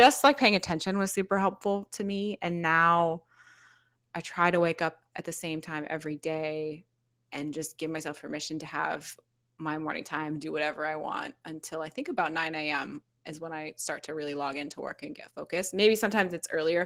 just like paying attention was super helpful to me. And now I try to wake up at the same time every day and just give myself permission to have my morning time, do whatever I want until I think about 9 a.m. is when I start to really log into work and get focused. Maybe sometimes it's earlier